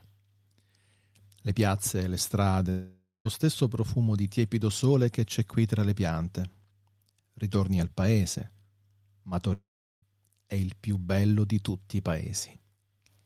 Le piazze e le strade stesso profumo di tiepido sole che c'è qui tra le piante. Ritorni al paese, ma Torino è il più bello di tutti i paesi.